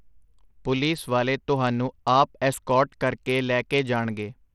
Police ਵਾਲੇ ਤੁਹਾਨੂੰ ਆਪ ਐਸਕੌਰਟ ਕਰਕੇ ਲੈ ਕੇ ਜਾਣਗੇ.